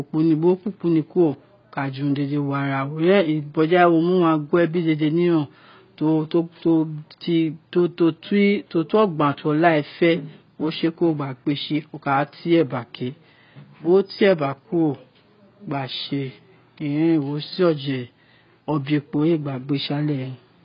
wo ka jirin urun dede wo ara wo wa mu wo anghe biri urun dede mi tiowi uwan ti okare fe wo se kuro gba gbe si wo ka te eba kēē bi wo te eba kuro gba se tēri wo se oje obe-ekpo éè gha wo gbe si ale